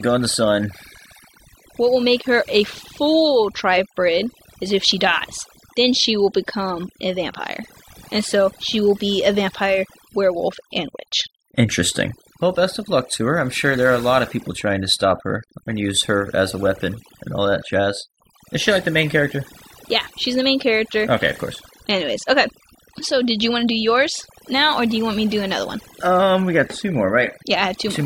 go in the sun. What will make her a full tribrid is if she dies. Then she will become a vampire. And so she will be a vampire, werewolf, and witch. Interesting. Well, best of luck to her. I'm sure there are a lot of people trying to stop her and use her as a weapon and all that jazz. Is she like the main character? Yeah, she's the main character. Okay, of course. Anyways, okay. So, did you want to do yours now, or do you want me to do another one? Um, we got two more, right? Yeah, I have two. Two